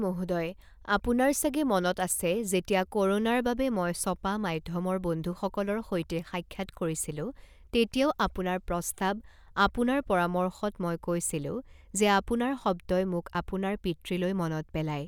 মহোদয়, আপোনাৰ চাগে মনত আছে, যেতিয়া ক ৰোনাৰ বাবে মই ছপা মাধ্যমৰ বন্ধুসকলৰ সৈতে সাক্ষাৎ কৰিছিলো তেতিয়াও আপোনাৰ প্ৰস্তাৱ, আপোনাৰ পৰামৰ্শত মই কৈছিলো যে আপোনাৰ শব্দই মোক আপোনাৰ পিতৃলৈ মনত পেলায়।